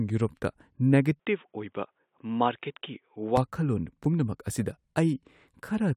ꯌꯨꯔꯣꯞꯇ negative ꯑꯣꯏꯕ ꯃꯥꯔꯀꯦꯠꯀꯤ ꯋꯥꯈꯜꯂꯣꯟ ꯄꯨꯝꯅꯃꯛ ꯑꯁꯤꯗ ꯑꯩ ꯈꯔ